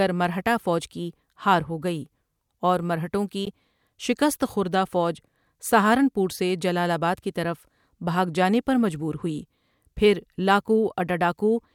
مرہٹہ فوج کی ہار ہو گئی اور مرہٹوں کی شکست خوردہ فوج سہارنپور سے جلال آباد کی طرف بھاگ جانے پر مجبور ہوئی پھر لاکو اڈاڈاکو